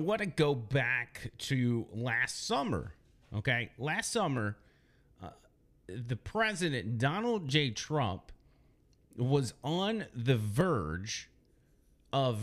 want to go back to last summer. Okay, last summer, uh, the president Donald J. Trump was on the verge of